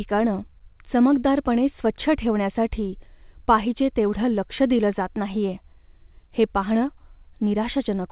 ठिकाणं चमकदारपणे स्वच्छ ठेवण्यासाठी पाहिजे तेवढं लक्ष दिलं जात नाहीये हे पाहणं निराशाजनक